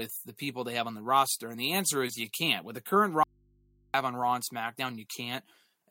with the people they have on the roster? And the answer is you can't. With the current have on Raw and SmackDown, you can't.